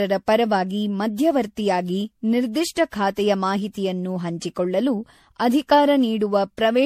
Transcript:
ಪರವಾಗಿ ಮಧ್ಯವರ್ತಿಯಾಗಿ ನಿರ್ದಿಷ್ಟ ಖಾತೆಯ ಮಾಹಿತಿಯನ್ನು ಹಂಚಿಕೊಳ್ಳಲು ಅಧಿಕಾರ ನೀಡುವ ಪ್ರವೇಶ